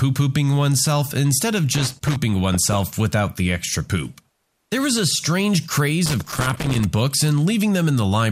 poop pooping oneself instead of just pooping oneself without the extra poop. There was a strange craze of crapping in books and leaving them in the